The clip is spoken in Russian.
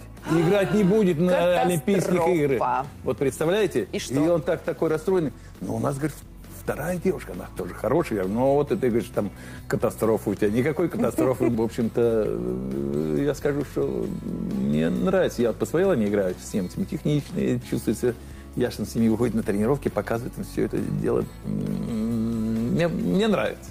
И играть не будет на Олимпийских играх. Вот представляете? И что? И он так такой расстроенный. Ну, у нас, говорит, вторая девушка, она тоже хорошая. Я говорю, ну вот и ты говоришь, там катастрофа у тебя. Никакой катастрофы. В общем-то, э, я скажу, что мне нравится. Я по своей они играю с немцами. Техничные, чувствуется Яшин с семьей выходит на тренировки, показывает им все это дело. Мне, мне нравится.